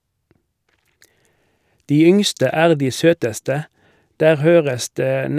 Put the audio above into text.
De yngste er de søteste, der høres det